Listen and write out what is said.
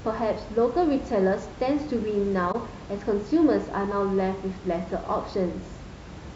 perhaps local retailers stands to win now as consumers are now left with lesser options